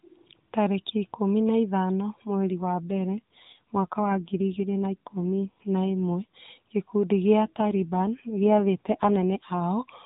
tarĩki ikũmi na ithano mweri wa mbere mwaka wa ngiri igĩrĩ na ikũmi na ĩmwe gĩkundi gĩa Taliban nĩgĩathĩte anene ao